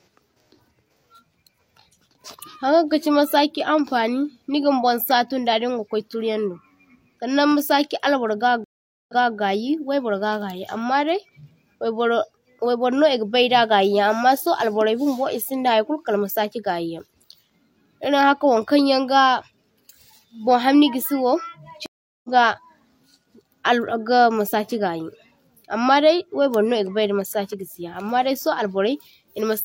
toh Haŋkaŋ kachi masachi anfani nigin bon satunda dinga kwai turu yando, saŋnaŋ masachi alburga gayi waibur ga gayi, amma dai waibur waiburno e’ga baida gayiyaŋ amma so alburrai i’sinda haykulu kal masachi gayiyaŋ, i’rin haka wankaŋyaŋ ga bonhamni gisiwo kuluga al ga masachi gayi ammadai waiburno e’ga baida masachi gisiyaŋ. Amma dai so alburrai i’na